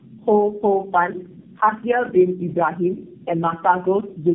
Ho Poh Fun Haslir Bin Ibrahim and Masagos